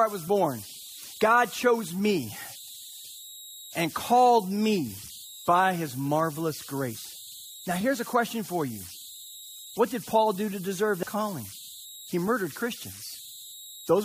I was born, God chose me and called me by his marvelous grace. Now, here's a question for you What did Paul do to deserve that calling? He murdered Christians. Those